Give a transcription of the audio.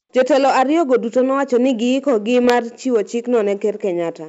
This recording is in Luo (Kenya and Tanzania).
jotelo ariyogo duto nowacho ni giikogi mar chiwo chikno ne Ker Kenyatta.